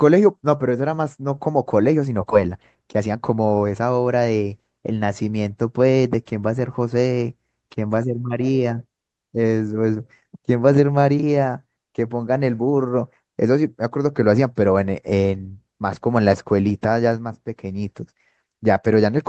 colegio, no, pero eso era más no como colegio, sino como escuela, que hacían como esa obra de el nacimiento, pues, de quién va a ser José, quién va a ser María, eso, eso, quién va a ser María, que pongan el burro, eso sí, me acuerdo que lo hacían, pero en, en- más como en la escuelita, ya es más pequeñitos, ya, pero ya en el